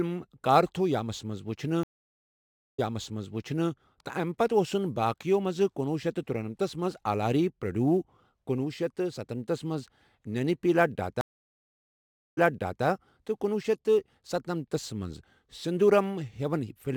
کارتھویامَس منٛز وُچھنہٕ تہٕ امہِ پتہٕ ٲوسُن باقیَو منٛزکنۄہ شیتھ تہٕ ترۄنمَتھس منٛز آلاری پریوڈو، کنۄہ شیتھ تہٕ شُنمَتھس منٛز نینی پیلاڈاتا تہٕ کنۄہ شیتھ تہٕ ستنمَتھس منٛز سندھورم ہیوٮ۪ن